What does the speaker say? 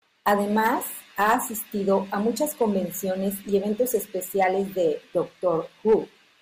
Además, ha asistido a muchas convenciones y eventos especiales de "Doctor Who".